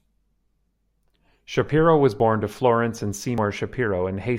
Shapiro was born to Florence and Seymour Shapiro in